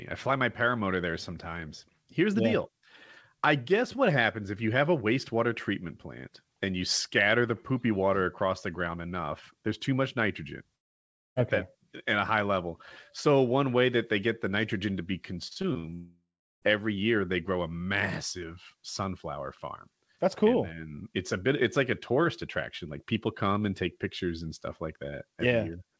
I fly my paramotor there sometimes. Here's the yeah. deal I guess what happens if you have a wastewater treatment plant and you scatter the poopy water across the ground enough, there's too much nitrogen. okay. That, at a high level. So one way that they get the nitrogen to be consumed every year they grow a massive sunflower farm. That's cool. And it's a bit it's like a tourist attraction. Like people come and take pictures and stuff like that. Yeah. Year.